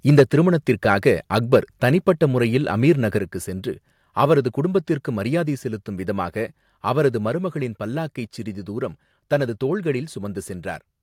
இந்த திருமணத்திற்காக அக்பர் தனிப்பட்ட முறையில் அமீர் நகருக்கு சென்று, அவரது குடும்பத்திற்கு மரியாதை செலுத்தும் விதமாக, அவரது மருமகளின் பல்லாக்கைச் சிறிது தூரம் தனது தோள்களில் சுமந்து சென்றார்.